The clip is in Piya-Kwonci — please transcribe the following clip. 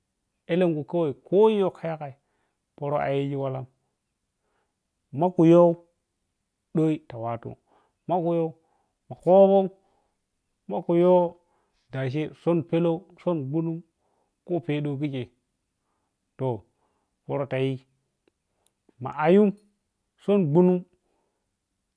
elenku kawai ko yow ka yagai poro ayji walan maku yow doi te wattu maku yow kobow maku yow dace son pelou, son gbunum son pedou kichei to poro tati ma’a yum son gbunun